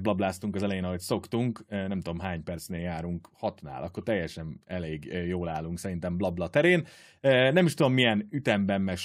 blabláztunk az elején, ahogy szoktunk. Nem tudom hány percnél járunk, hatnál, akkor teljesen elég jól állunk szerintem blabla terén. Nem is tudom milyen ütemben, meg